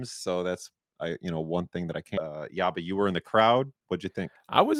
so that's I you know one thing that I can Uh, Yaba, you were in the crowd. What'd you think? I was